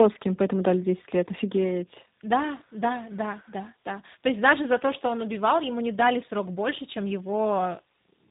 подростки, им поэтому дали 10 лет, офигеть. Да, да, да, да, да. То есть даже за то, что он убивал, ему не дали срок больше, чем его